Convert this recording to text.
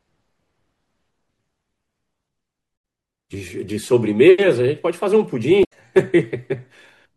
de, de sobremesa, a gente pode fazer um pudim.